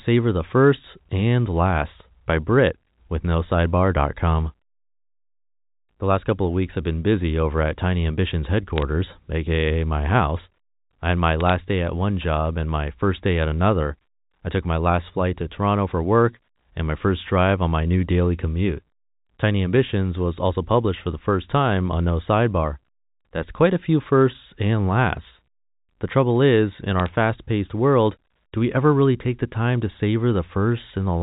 Savor the Firsts and Lasts by Britt with NoSidebar.com. The last couple of weeks have been busy over at Tiny Ambitions headquarters, aka my house. I had my last day at one job and my first day at another. I took my last flight to Toronto for work and my first drive on my new daily commute. Tiny Ambitions was also published for the first time on No Sidebar. That's quite a few firsts and lasts. The trouble is, in our fast paced world, do we ever really take the time to savor the firsts and the